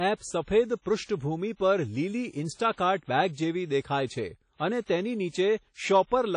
app સફેદ પૃષ્ઠભૂમિ પર લીલી ઇન્સ્ટાકાર્ટ બેગ જેવી દેખાય છે અને તેની નીચે 'શોપર'